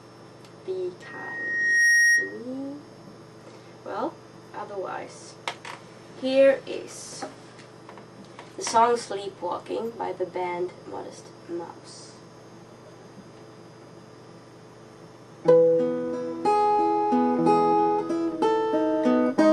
be kind to me. Well, otherwise, here is the song Sleepwalking by the band Modest Mouse.